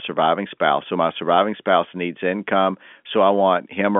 surviving spouse. So my surviving spouse needs income, so I want him